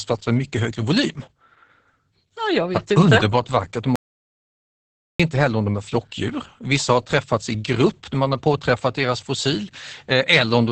fast med mycket högre volym. Ja, jag vet ja, inte. Underbart vackert, det måste inte heller om de är flockdjur. Vissa har träffats i grupp när man har påträffat deras fossil eh, eller om de